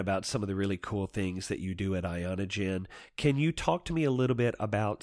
about some of the really cool things that you do at Ionogen. Can you talk to me a little bit about